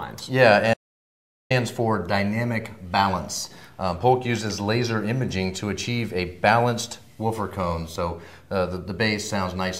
lines. Yeah, and stands for Dynamic Balance. Uh, Polk uses laser imaging to achieve a balanced woofer cone, so uh, the, the bass sounds nice